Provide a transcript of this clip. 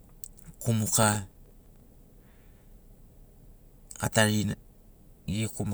kumuka gatari ḡeri kumuka